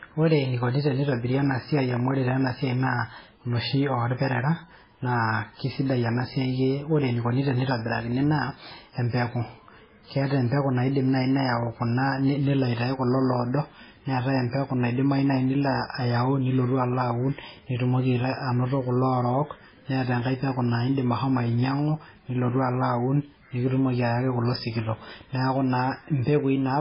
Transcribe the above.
Ore neikoni teneitobiri ena siai amu ore taa ena siaii naa noshi olpirira naa kesidai ena siai, ore neikoni teneitobirakini naa empeku, keatai empeku naidim nai neyau kunaa nelo aitayu kuna odo ,neatae empeku neidimai nai niko ayau nilotu alo aun nitumoki anoto kulo oorko, neatae empeku naa indim ashomo ainyang'u nilotu alo aun, nikitumoki ayaki kulo sikito, naaku naa impekui